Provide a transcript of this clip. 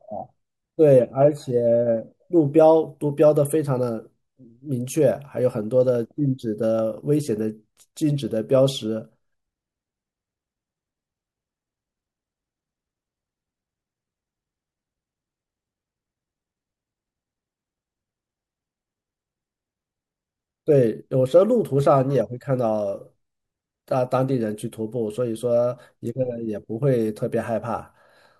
对，而且路标都标的非常的明确，还有很多的禁止的危险的禁止的标识。对，有时候路途上你也会看到大当地人去徒步，所以说一个人也不会特别害怕。